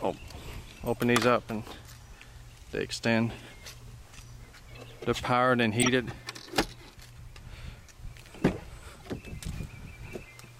Oh, open these up and they extend. They're powered and heated.